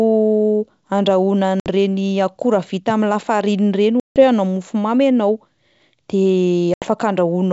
handrahoina an'ireny akora vita amin'ny lafarinina ireny hoe hanao mofomamy ianao, de afaka andrahoinao